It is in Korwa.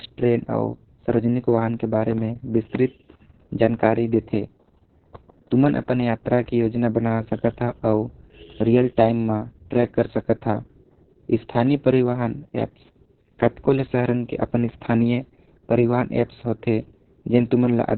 ट्रेन आऊ सरोजनी कमल के बारे। में विस्तृत जानकारी देते तुमान अपन यात्रा के योजना बना सकत ह। रियल टाइम म ट्रैक कर सकत ह। स्थानीय परिवहन ऐप से जो तुमान ल